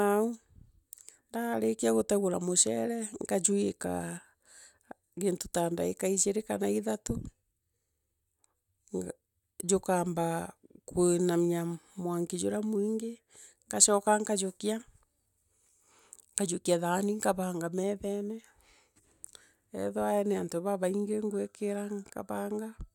ndarikia gutegura mucere, nkawiika girito ta ndaika ijiri kana ithatu, njukaamba gwinamia mwanki jurea mwingi ngachoka nkajukia, nkajukia thani, nkabaanga methane, oethira ni antu babaingi gwikira nkabanga